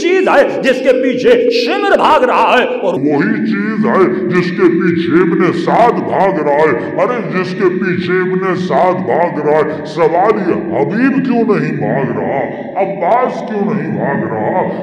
چیز ہے جس کے پیچھے پیچھے میں بھاگ رہا ہے اور وہی چیز ہے جس کے پیچھے ابن سعد بھاگ رہا ہے ارے جس کے پیچھے ابن سعد بھاگ رہا ہے سوال یہ حبیب کیوں نہیں بھاگ رہا عباس کیوں نہیں بھاگ رہا